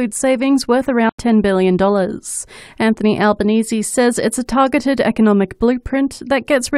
savings worth around $10 billion. Anthony Albanese says it's a targeted economic blueprint that gets